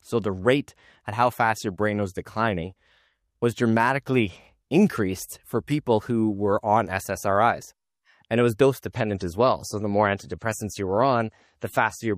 so the rate at how fast your brain was declining, was dramatically increased for people who were on SSRIs. And it was dose dependent as well. So the more antidepressants you were on, the faster your